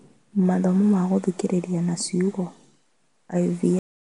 Mathomo ma gũthikĩrĩria na ciugo (IVR)